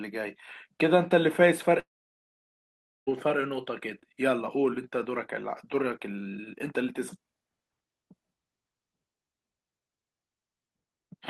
اللي جاي كده انت اللي فايز فرق مظبوط فرق نقطة كده يلا قول انت دورك اللي... دورك اللي... انت اللي تسأل